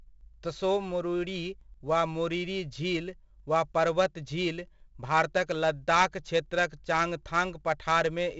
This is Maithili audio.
त्सो मोरिरी वा मोरिरी झील वा पर्वत झील भारतक लद्दाख़ क्षेत्रक चांगथांग पठारमे